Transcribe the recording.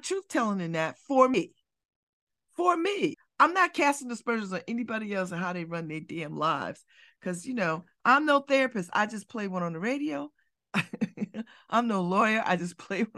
truth telling in that for me for me i'm not casting aspersions on anybody else and how they run their damn lives because you know i'm no therapist i just play one on the radio I'm no lawyer. I just play one